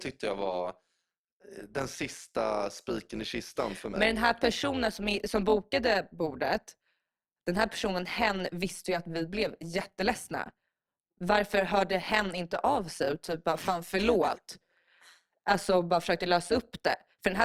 tyckte jag var eh, den sista spiken i kistan för mig. Men den här personen som, i, som bokade bordet, den här personen, hen visste ju att vi blev jätteledsna. Varför hörde hen inte av sig och typ bara fan förlåt? Alltså bara försökte lösa upp det. För den här